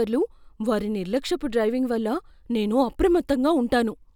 వారి నిర్లక్ష్యపు డ్రైవింగ్ వల్ల నేను అప్రమత్తంగా ఉంటాను.